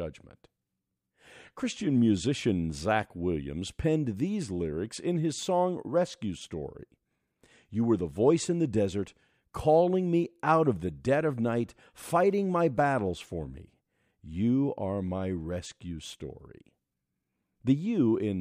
judgment. Christian musician Zach Williams penned these lyrics in his song Rescue Story You were the voice in the desert, calling me out of the dead of night, fighting my battles for me. You are my rescue story. The you in